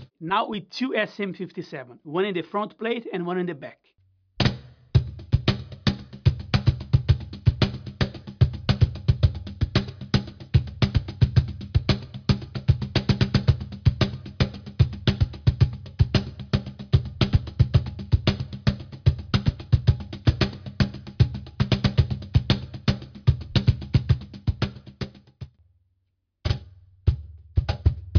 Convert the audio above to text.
Now with two SM57, one in the front plate and one in the back.